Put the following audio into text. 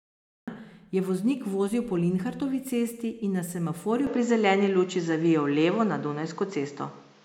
je voznik vozil po Linhartovi cesti in na semaforju pri zeleni luči zavijal levo na Dunajsko cesto.